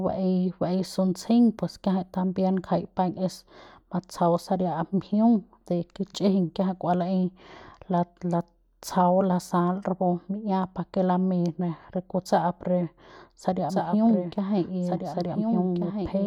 baei baei suntsjeiñ pus kiajai también ngjai paiñ es matsjau saria mjiung de kichjiñ kiajai kua laei la la latsjau lasal rapu mi'ia pa ke lamei ne kutsa'ap re saria mjiung kiajai y saria mjiung ngupjei